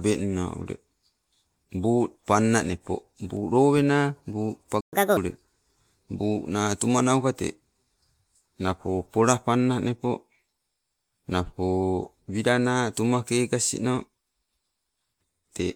tabengno ule. Buu panna nepo, buu lowena, buu pagago ule, buu na tumanauuka tee. Napo pola panna nepo, napo wila na tuma kegasno tee